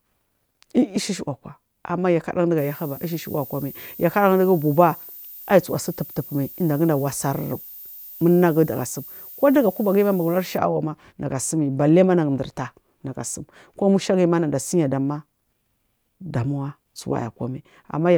ishishiwakwa amma kada diga yahiba isushbuwa kwama yau kada indigo buba asuwa sutub tubma an daginda wasar munnagu kuduga kubagiyi magu hur sha awama nagasim balema nagum durtah si kumushagiyima manda siyada mma damuwa so aikwamai ammaya